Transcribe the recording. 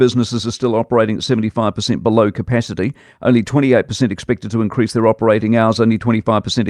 businesses are still operating at 75% below capacity. Only 28% expected to increase their operating hours, only 25%